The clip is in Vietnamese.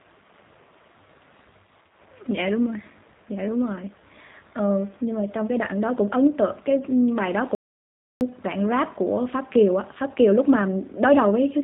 Dạ, đúng rồi. Dạ, đúng rồi. Ờ, nhưng mà trong cái đoạn đó cũng ấn tượng cái, bài đó cũng một đoạn rap của Pháp Kiều á. Pháp Kiều lúc mà đối đầu với Hiếu